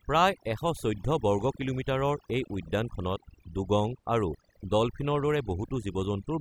প্ৰায় ১১৪ বৰ্গ কিলোমিটাৰৰ এই উদ্যানখনত ডুগং আৰু ডলফিনৰ দৰে বহুতো জীৱ-জন্তুৰ